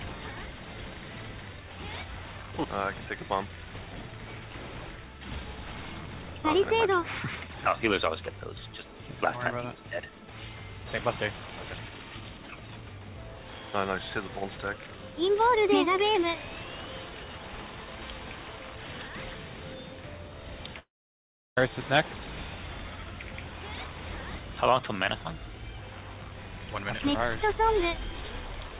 Uh, I can take a bomb. Palisade. Oh, healers always get those. Just last time he was it. dead. Take buster. Okay. Oh, nice. Here's a bone stack. Involve hmm. Mega Beam. Virus is next. How long till Manathon? One minute for ours. ス